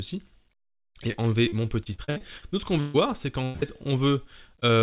ceci et enlever mon petit trait. Nous, ce qu'on veut voir, c'est qu'en fait, on veut euh,